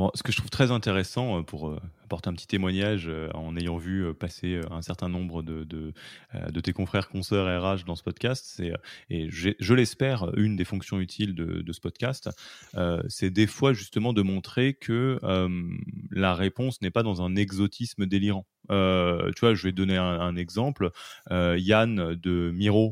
ce que je trouve très intéressant euh, pour euh, apporter un petit témoignage euh, en ayant vu passer un certain nombre de, de, tes confrères, consoeurs RH dans ce podcast, c'est, et je l'espère, une des fonctions utiles de, ce podcast, c'est des fois justement de montrer que la réponse n'est pas dans un exotisme délirant. Euh, tu vois, je vais donner un, exemple. Euh, Yann de Miro,